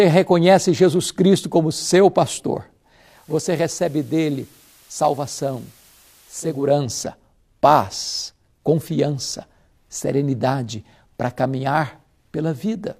reconhece Jesus Cristo como seu pastor, você recebe dele salvação, segurança, paz, confiança, serenidade para caminhar pela vida.